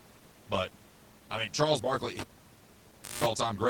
But, I mean, Charles Barkley, all time